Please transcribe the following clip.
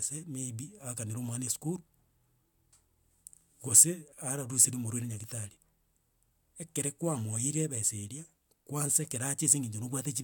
ebese maybe aakanere omwana esukuru gose, araruseria omorwaire nyagetari. Ekere kwamoire ebesa eria, kwansa ekere acha ase eng'encho nobwate